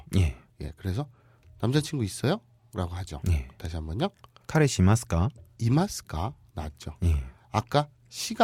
예. 예. 그래서 남자친구 있어요? 라고 하죠. 예. 다시 한번요. 카레시 마스카. 이마스카 나왔죠. 예. 아까 시간은